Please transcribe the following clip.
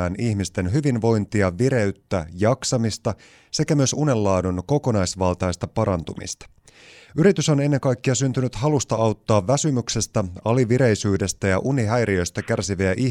ihmisten hyvinvointia, vireyttä, jaksamista sekä myös unenlaadun kokonaisvaltaista parantumista. Yritys on ennen kaikkea syntynyt halusta auttaa väsymyksestä, alivireisyydestä ja unihäiriöistä kärsiviä